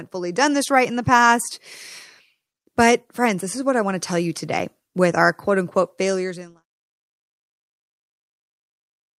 fully done this right in the past. But, friends, this is what I want to tell you today with our quote unquote failures in life or our perceived future failures. What